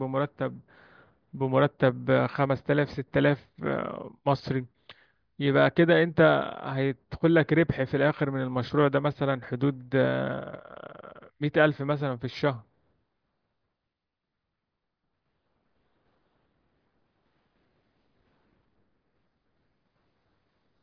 بمرتب بمرتب 5000 6000 آه، مصري يبقى كده أنت هيدخل لك ربح في الآخر من المشروع ده مثلا حدود آه، 100000 مثلا في الشهر